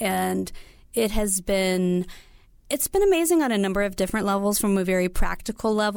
and it has been it's been amazing on a number of different levels, from a very practical level